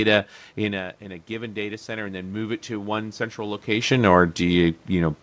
data in a, in a given data center and then move it to one central location? Or do you, you know,